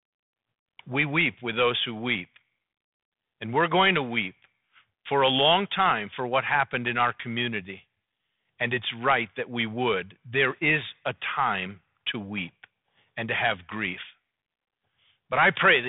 We weep with those who weep, and we're going to weep for a long time for what happened in our community. And it's right that we would. There is a time to weep and to have grief. But I pray that